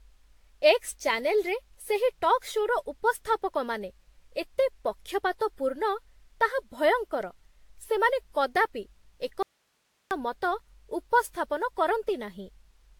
X ଚ୍ୟାନେଲ୍ରେ ସେହି talk ଶୋ'ର ଉପସ୍ଥାପକମାନେ ଏତେ ପକ୍ଷପାତପୂର୍ଣ୍ଣ, ତାହା ଭୟଙ୍କର ସେମାନେ କଦାପି ଏକ ମତ ଉପସ୍ଥାପନ କରନ୍ତି ନାହିଁ।